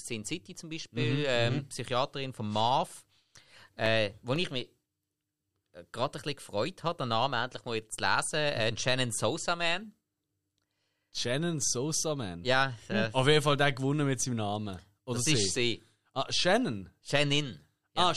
Sin City zum Beispiel, mhm. ähm, mhm. Psychiaterin von MAV, äh, wo ich mich äh, gerade ein bisschen gefreut habe, den Namen endlich mal zu lesen, äh, mhm. Shannon Sosa Man. Shannon Sosa Man? Ja. Hm. Äh, Auf jeden Fall der gewonnen mit seinem Namen. Oder das sie? ist sie. Ah, Shannon? Shannon. Ja. Ah,